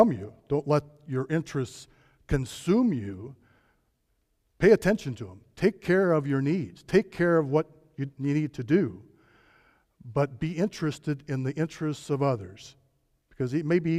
you. Don't let your interests consume you. Pay attention to them. Take care of your needs. Take care of what you need to do. But be interested in the interests of others because maybe